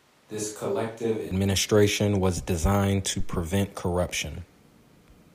This collective administration was designed to prevent corruption.